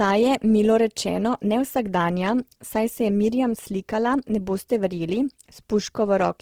ta je, milo rečeno, nevsakdanja, saj se je Mirjam slikala, ne boste verjeli, s puško v roki.